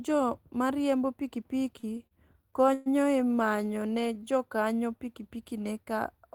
jo mariembo pikipiki konyo e manyo ne jakanyo pikipikine ka